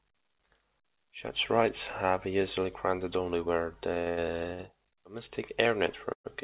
Such rights have usually granted only where the domestic air network